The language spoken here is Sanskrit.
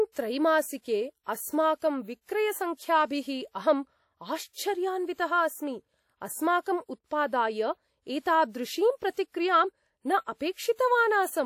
त्रैमासिके अस्माकं विक्रयसङ्ख्याभिः अहम् आश्चर्यान्वितः अस्मि, अस्माकम् उत्पादाय एतादृशीं प्रतिक्रियां न अपेक्षितवान् आसम्।